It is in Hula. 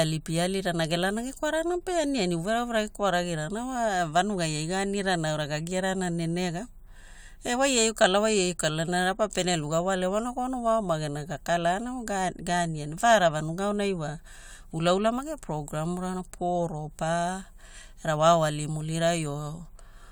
pialipialirana gelana gekwarana pe aniani uverauvera gekwaragirana wa vanugai ai ga anirana aura gagiarana ne nega e waia io kalaa waia io kalaa na rapa pene luga wa lewana kwauna waoma gena gakalaana wa ga anianina. Vaara vanuga aonai wa ulaula mage program rana poro pa era wa aoali mulirai o